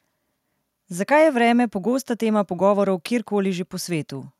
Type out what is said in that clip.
Zakaj je vreme pogosta tema pogovorov kjerkoli že po svetu?